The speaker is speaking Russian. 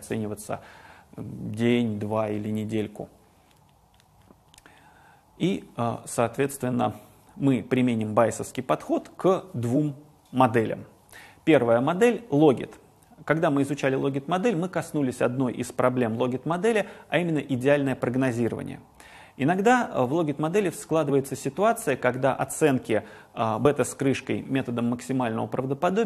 оцениваться день, два или недельку. И, а, соответственно, мы применим байсовский подход к двум моделям. Первая модель – логит. Когда мы изучали логит модель, мы коснулись одной из проблем логит модели, а именно идеальное прогнозирование. Иногда а, в логит модели складывается ситуация, когда оценки а, бета с крышкой методом максимального правдоподобия